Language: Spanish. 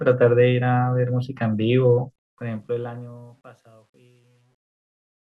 tratar de ir a ver música en vivo. Por ejemplo, el año pasado fui